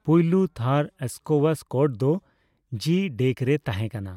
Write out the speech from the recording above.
ᱯᱳᱭᱞᱳ ᱛᱷᱟᱹᱨ ᱥᱠᱳᱣᱟᱥ ᱠᱳᱨᱴ ᱫᱚ ᱡᱤᱼᱰᱮᱠ ᱨᱮ ᱛᱟᱦᱮᱸᱠᱟᱱᱟ